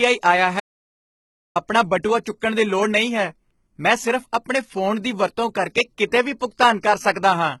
ਆਈ. ਆਇਆ ਹੈ, ਆਪਣਾ ਬਟੂਆ ਚੁੱਕਣ ਦੀ ਲੋੜ ਨਹੀਂ ਹੈ। ਮੈਂ ਸਿਰਫ਼ ਆਪਣੇ ਫ਼ੋਨ ਦੀ ਵਰਤੋਂ ਕਰਕੇ ਕਿਤੇ ਵੀ ਭੁਗਤਾਨ ਕਰ ਸਕਦਾ ਹਾਂ।